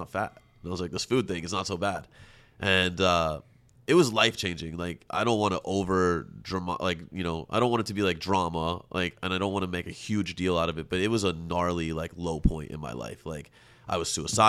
not fat. And I was like, this food thing is not so bad. And uh, it was life changing. Like, I don't want to over drama, like, you know, I don't want it to be like drama, like, and I don't want to make a huge deal out of it, but it was a gnarly, like, low point in my life. Like, I was